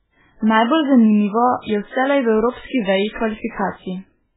Najbolj zanimivo je vselej v evropski veji kvalifikacij.